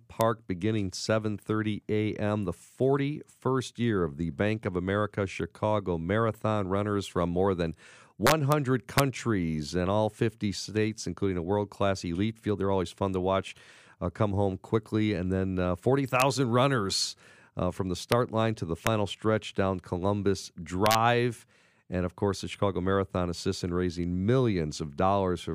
Park, beginning 7:30 a.m. The 41st year of the Bank of America Chicago Marathon runners from more than 100 countries and all 50 states, including a world class elite field. They're always fun to watch. Uh, come home quickly, and then uh, 40,000 runners uh, from the start line to the final stretch down Columbus Drive. And of course, the Chicago Marathon assists in raising millions of dollars for a